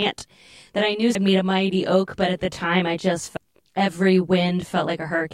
plant that I knew I'd meet a mighty oak, but at the time I just every wind felt like a hurricane.